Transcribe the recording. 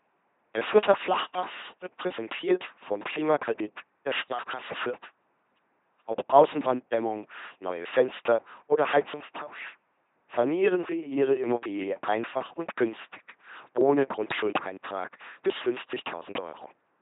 Der Fürther Flachpass wird präsentiert vom Klimakredit der Sparkasse Fürth. Ob Außenwanddämmung, neue Fenster oder Heizungstausch. Sanieren Sie Ihre Immobilie einfach und günstig, ohne Grundschuldeintrag bis 50.000 Euro.